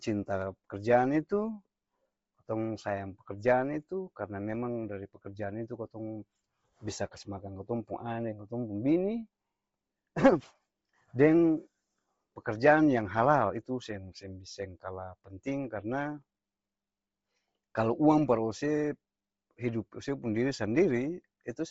cinta pekerjaan itu, katong sayang pekerjaan itu, karna memang dari pekerjaan itu katong bisa kas makang katong pung ana deng katong pung bini deng pekerjaan yang halal itu seng, seng bis, seng kala penting karna, kalo uang par ose hidop se pung diri sendiri, itu seng